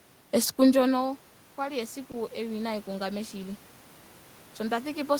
esiku ndyoka okwali esiku ewinayi kungame shili. Sho nda thiki